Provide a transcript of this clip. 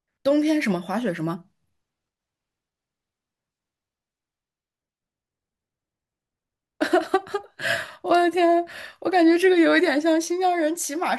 冬天什么滑雪什么，我的天，我感觉这个有一点像新疆人骑马